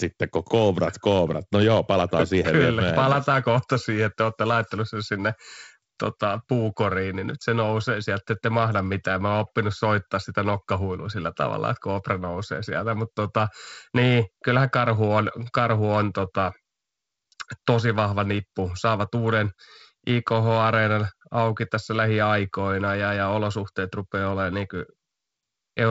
huomasitteko, Kobrat, Kobrat. No joo, palataan siihen Kyllä, vielä palataan kohta siihen, että olette laittanut sen sinne tota, puukoriin, niin nyt se nousee sieltä, ette mahda mitään. Mä oon oppinut soittaa sitä nokkahuilua sillä tavalla, että koopra nousee sieltä. Mutta tota, niin, kyllähän karhu on, karhu on tota, tosi vahva nippu. Saavat uuden IKH-areenan auki tässä lähiaikoina ja, ja olosuhteet rupeaa olemaan niin kuin